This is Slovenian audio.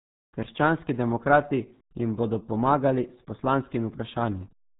Krščanski demokrati jim bodo pomagali s poslanskimi vprašanji.